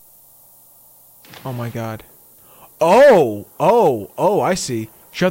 Oh my god. Oh, oh, oh, I see. Shut